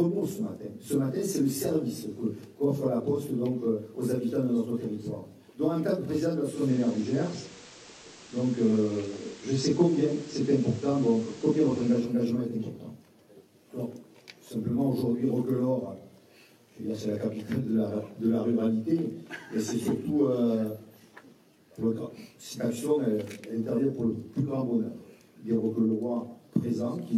mot ce matin. Ce matin, c'est le service qu'offre la Poste donc, euh, aux habitants de notre territoire. Donc, en tant que président de l'Association des maires du Gers, donc, euh, je sais combien c'est important, combien votre engagement est important. Donc, simplement, aujourd'hui, Roquelor, c'est la capitale de la, ruralité, et c'est surtout. Euh, pour cette action, intervient pour le plus grand bonheur a Roquelaurois présent, qui